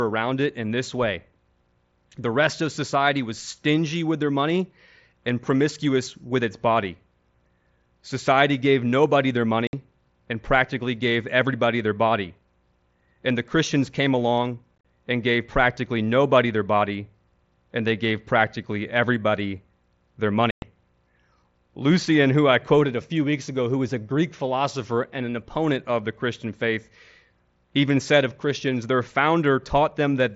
around it in this way the rest of society was stingy with their money and promiscuous with its body. Society gave nobody their money and practically gave everybody their body. And the Christians came along and gave practically nobody their body, and they gave practically everybody their money. Lucian, who I quoted a few weeks ago, who was a Greek philosopher and an opponent of the Christian faith, even said of Christians, their founder taught them that